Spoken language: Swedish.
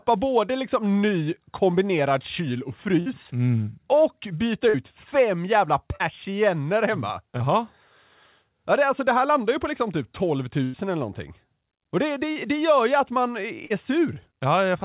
både liksom ny kombinerad kyl och frys mm. och byta ut fem jävla persienner hemma. Jaha. Ja, det, alltså det här landar ju på liksom typ 12 000 eller någonting. Och det, det, det gör ju att man är sur. Ja, jag